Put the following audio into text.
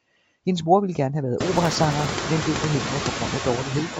Hendes mor ville gerne have været operasanger, men blev forhindret på grund af dårlig helbred.